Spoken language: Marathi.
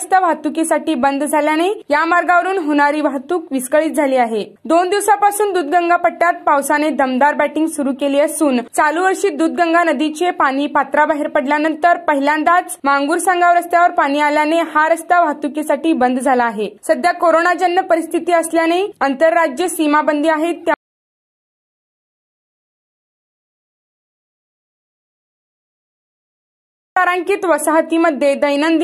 रस्ता वाहतुकीसाठी बंद झाल्याने या मार्गावरून होणारी वाहतूक विस्कळीत झाली आहे दोन दिवसापासून दूधगंगा पट्ट्यात पावसाने दमदार बॅटिंग सुरू केली असून चालू वर्षी दूधगंगा नदीचे पाणी पात्राबाहेर पडल्यानंतर पहिल्यांदाच मांगूर सांगाव रस्त्यावर पाणी आल्याने हा रस्ता वाहतुकीसाठी बंद झाला आहे सध्या कोरोना आपत्तिजन्य परिस्थिती असल्याने आंतरराज्य सीमाबंदी आहे त्यामुळे पंचतारांकित वसाहतीमध्ये दैनंदिन